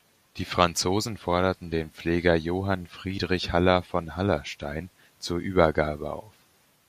Die Franzosen forderten den Pfleger Johann Friedrich Haller von Hallerstein zur Übergabe auf.